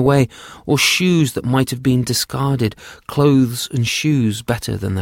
away, or shoes that might have been discarded, clothes and shoes better than their